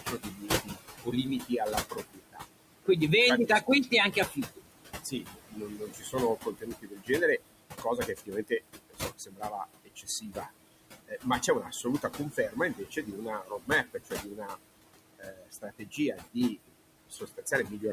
ci sono divieti o limiti alla proprietà. Quindi vendita, acquisti e anche affitti. Sì, non, non, ci sono contenuti del genere, cosa che effettivamente insomma, sembrava eccessiva, eh, ma c'è un'assoluta conferma invece di una roadmap, cioè di una eh, strategia di ehm, sostanziale